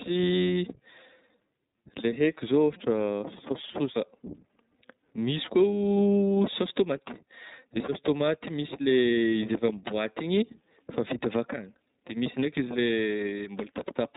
saosy le haiko zao ôhatra saosy soja, misy ko saosy tômaty, i saosy tômaty misy le izy avy amin'ny boaty igny efa vita avy ankagny, de misy ndraiky izy le mbola tapatapahigna